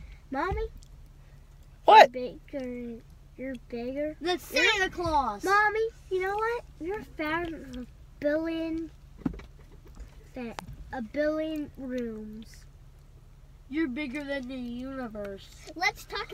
Mommy. What? You're bigger. You're bigger. The Santa Claus. Mommy, you know what? You're found a billion. A billion rooms. You're bigger than the universe. Let's talk